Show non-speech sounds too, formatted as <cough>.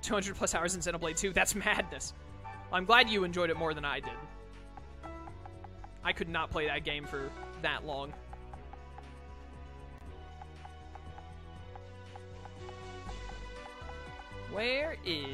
200 plus hours in Xenoblade 2. That's <laughs> madness. I'm glad you enjoyed it more than I did. I could not play that game for that long. Where